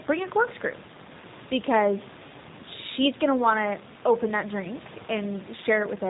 bring a corkscrew because she's going to want to open that drink and share it with